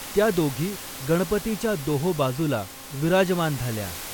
त्या दोघी गणपतीच्या दोहो बाजूला विराजमान झाल्या.